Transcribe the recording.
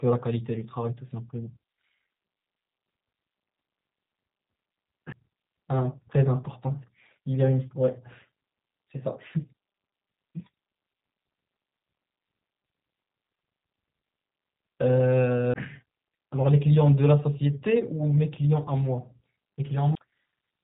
peu la qualité du travail tout simplement. Un, très importante. Il y a une. Ouais, c'est ça. Euh, Alors, les clients de la société ou mes clients à moi? Mes clients à